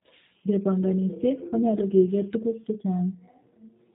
Ngebonkonisiie, konyolu keker tukuk chechaang�